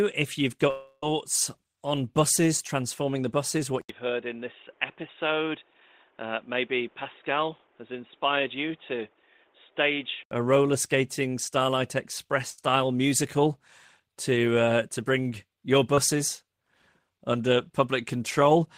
if you've got thoughts on buses, transforming the buses, what you've heard in this episode. Uh, maybe Pascale has inspired you to stage a roller skating Starlight Express style musical to uh, to bring your buses under public control.